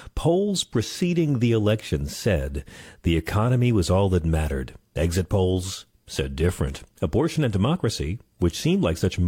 Polls preceding the election said the economy was all that mattered. Exit polls said different. Abortion and democracy, which seemed like such